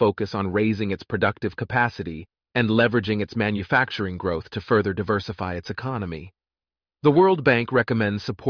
focus on raising its productive capacity and leveraging its manufacturing growth to further diversify its economy. The World Bank recommends supporting